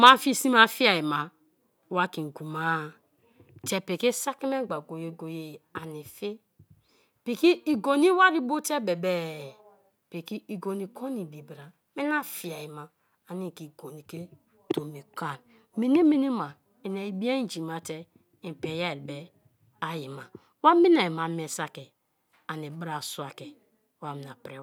ma fi sime afiai ma wa ke nguba-a te piki saki memgba go- go-ye ani fi piki igoni iwari bo te bebe piki igoni kon ne ibim bra mina-a fiai ma ani le agoni ke tomi kon mene- mene ma ina bia inji ma mie saki ani brasua ke wana